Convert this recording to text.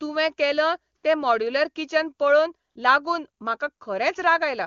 तुवें केलं तें मॉड्यूलर किचन पळोवन लागून म्हाका खरेंच राग आयला.